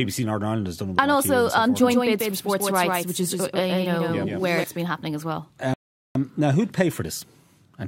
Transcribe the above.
BBC Northern Ireland has done it. And also on so um, joint bids for sports rights, which is, uh, uh, you know, yeah. where it's been happening as well. Um, now, who'd pay for this? And